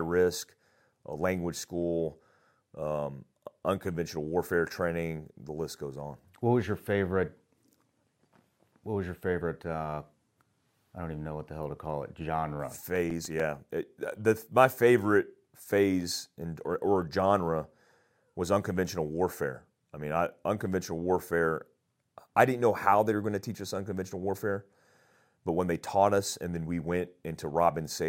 risk, language school, um, unconventional warfare training. The list goes on. What was your favorite? What was your favorite? Uh, I don't even know what the hell to call it. Genre phase. Yeah, it, the, my favorite phase in, or, or genre was unconventional warfare. I mean, I, unconventional warfare. I didn't know how they were going to teach us unconventional warfare, but when they taught us, and then we went into Robin